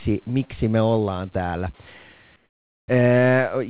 miksi me ollaan täällä.